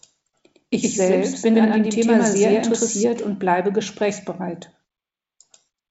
Ich selbst bin an dem Thema sehr interessiert und bleibe gesprächsbereit.